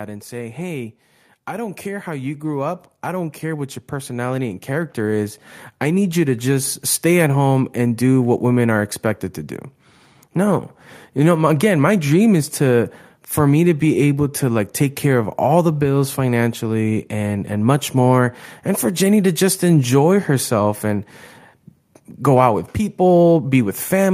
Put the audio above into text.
and say, hey, I don't care how you grew up. I don't care what your personality and character is. I need you to just stay at home and do what women are expected to do. No. You know, again, my dream is to for me to be able to like take care of all the bills financially and and much more and for Jenny to just enjoy herself and go out with people, be with